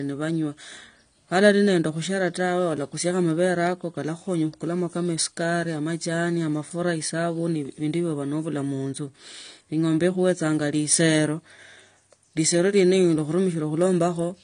nivanyewa. Halali nende khushona tawe olakusya mavere ako, kalakhukhonya okulemo kama esukari, machani amafura, isavuni vindu viva novula munzu. Eng’ombe ikhwetsanga lisero, lisere lienelo onyela khurumishua khulombakho